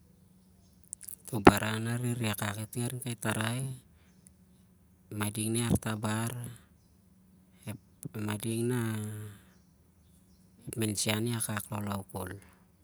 Toh baran nah rehreh akak i- ting on- kai tarai, mading nah i hartabar, mading nah ep minsian ikak laulau khol.